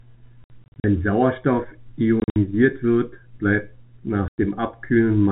Wenn Sauerstoff ionisiert wird, bleibt nach dem Abkühlen